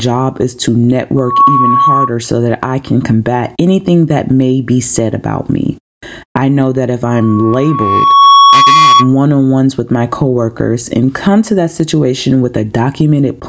job is to network even harder so that I can combat anything that may be said about me. I know that if I'm labeled, I can have one on ones with my coworkers and come to that situation with a documented